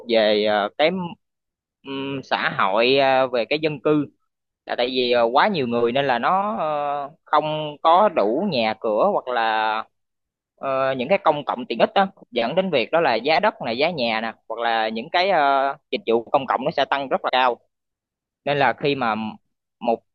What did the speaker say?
về ờ, cái ừm, xã hội ờ, về cái dân cư là tại vì ờ, quá nhiều người nên là nó ờ, không có đủ nhà cửa hoặc là ờ, những cái công cộng tiện ích đó dẫn đến việc đó là giá đất này giá nhà nè hoặc là những cái ờ, dịch vụ công cộng nó sẽ tăng rất là cao nên là khi mà một